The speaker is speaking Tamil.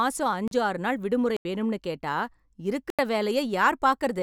மாசம் அஞ்சாறு நாள் விடுமுறை வேணும்னு கேட்டா, இருக்கற வேலைய யார் பாக்கறது?